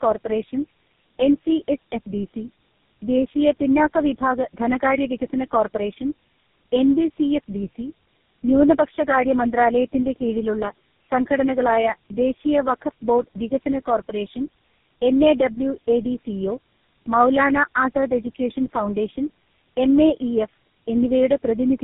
corporation‍ NCSFDC, ദേശീയ പിന്നാക്ക വിഭാഗ ധനകാര്യ വികസന കോർപ്പറേഷൻ എൻബിസിഎഫ്ഡിസി, ന്യൂനപക്ഷ കാര്യ മന്ത്രാലയത്തിന്റെ കീഴിലുള്ള സംഘടനകളായ ദേശീയ വഖഫ് ബോർഡ് വികസന corporation‍ NAWADCO Maulana Azad education foundation MAEF എന്നിവയുടെ പ്രതിനിധികളും